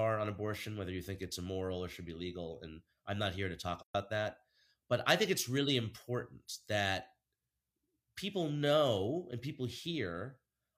are on abortion, whether you think it's immoral or should be legal. And I'm not here to talk about that. But I think it's really important that people know and people hear